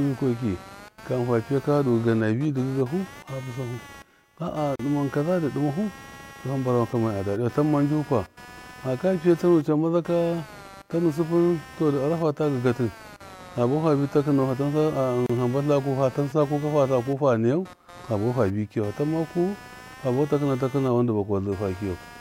yikwa ki kɔmun fa fiyaka agigahu fa busahu a dimaɔ kaza ndi dimahu hama rawanka a dadiyu fatan maji kwa haka fiya camaza ka tana sɨ funtɔ ndi arafa ta ngṫgat habuwuhu fahṫ takanɔu fatansa haba haku fatansa kuka fatla kufa nayau fabuha fabi kiyau fatinmakau fabafa bii kakana fa kisayi.